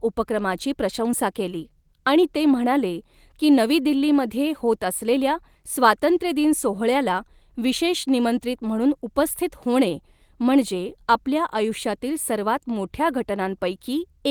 उपक्रमाची प्रशंसा केली आणि ते म्हणाले की नवी दिल्लीमध्ये होत असलेल्या स्वातंत्र्यदिन सोहळ्याला विशेष निमंत्रित म्हणून उपस्थित होणे म्हणजे आपल्या आयुष्यातील सर्वात मोठ्या घटनांपैकी